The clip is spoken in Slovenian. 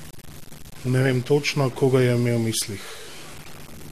Ne vem točno, koga je imel v mislih?